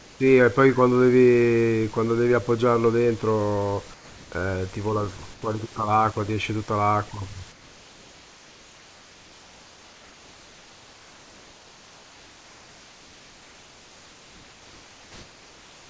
Sì, e poi quando devi, quando devi appoggiarlo dentro, eh, ti vola fuori tutta l'acqua, ti esce tutta l'acqua.